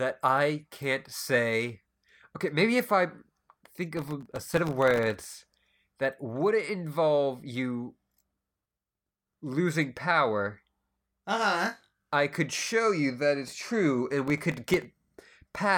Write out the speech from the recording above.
that I can't say. Okay, maybe if I think of a, a set of words that wouldn't involve you losing power. Uh huh. I could show you that it's true, and we could get